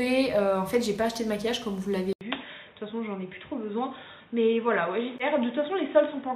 trouvé. Euh, en fait, j'ai pas acheté de maquillage comme vous l'avez vu. De toute façon, j'en ai plus trop besoin. Mais voilà, j'espère. De toute façon, les soldes sont pas